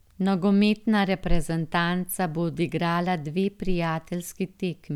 Nogometna reprezentanca bo odigrala dve prijateljski tekmi.